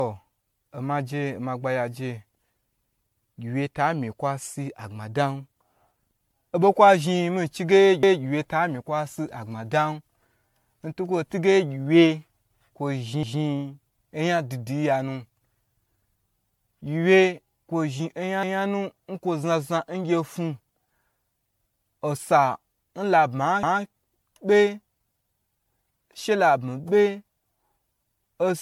omaje gyiwye tamni kwa si agbmadan oto kwa zhin michige gyiwye ta mi kwo si agbma dan ntukwo ta nge gyiwye kwo zhi oyan duduyi ya nu gyiuye ko zhi oyan ko zna zna ngye ofun she labmi